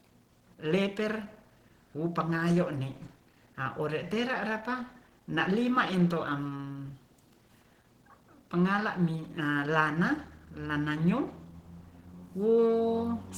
leper wu pangayo ne' ha ore'tera rapa na'lima ento'am panggala'mi a'lana- nyum wu